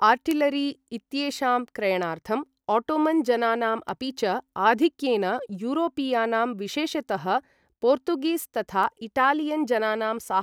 artillery इत्येषां क्रयणार्थम् Ottoman जनानाम्, अपि च आधिक्येन यूरोपीयानां, विशेषतः पोर्तुगीस् तथा इटालियन् जनानां